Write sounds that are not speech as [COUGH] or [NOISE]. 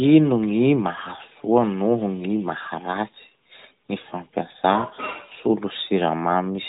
Ino gny mahasoa noho gny maharatsy gny fampiasà [NOISE] solon-tsiramamy